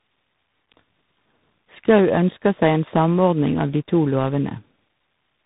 Schou ønsker seg en samordning av de to lovene.